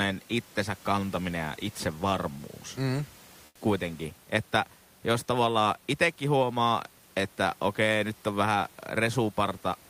itsensä kantaminen ja itsevarmuus mm. kuitenkin. Että jos tavallaan itsekin huomaa, että okei, nyt on vähän resuparta,